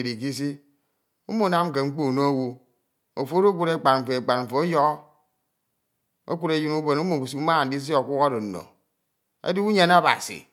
ke ìsi umunamke mkpo uno owu. Ofo udukudekpad mfo, ekpad mfo ọyọhọ, ekud eyin ubuene, umumaña ndisi ọkuk ono nno. Edi unyene Abasi